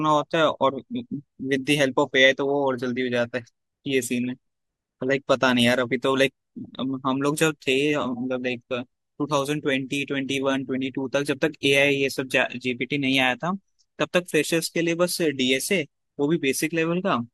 होता है और with the help of AI तो वो और जल्दी हो जाता है ये सीन है लाइक पता नहीं यार अभी तो लाइक हम लोग जब थे मतलब like two thousand twenty twenty one twenty two तक जब तक एआई ये सब जीपीटी नहीं आया था तब तक फ्रेशर्स के लिए बस डीएसए वो भी बेसिक लेवल का